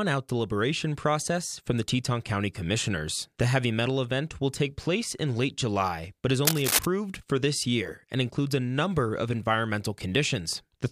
out deliberation process from the Teton County Commissioners, the heavy metal event will take place in late July, but is only approved for this year and includes a number of environmental conditions. The